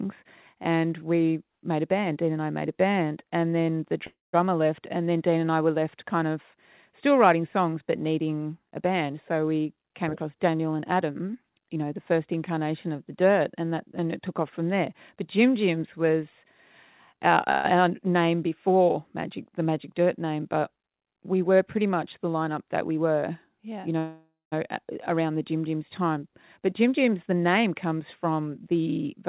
And we made a band. Dean and I made a band, and then the drummer left, and then Dean and I were left kind of still writing songs but needing a band. So we came across Daniel and Adam, you know, the first incarnation of the Dirt, and that and it took off from there. But Jim Jim's was our, our name before Magic, the Magic Dirt name, but we were pretty much the lineup that we were. Yeah. You know, around the Jim Jim's time. But Jim Jim's, the name comes from the